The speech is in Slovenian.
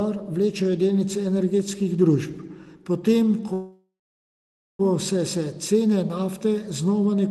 vlečejo delnice energetskih družb, potem ko se se cene nafte znova